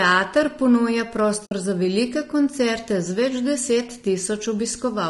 Amfiteater ponuja prostor za velike koncerte z več deset tisoč obiskovalci.